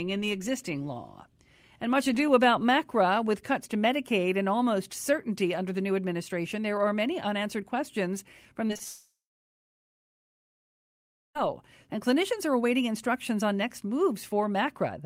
in the existing law. And much ado about MACRA, with cuts to Medicaid and almost certainty under the new administration, there are many unanswered questions from the well. And clinicians are awaiting instructions on next moves for MACRA.